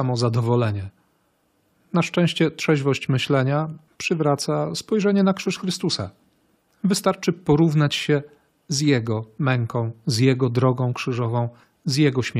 samozadowolenie. Na szczęście trzeźwość myślenia przywraca spojrzenie na krzyż Chrystusa. Wystarczy porównać się z Jego męką, z Jego drogą krzyżową, z Jego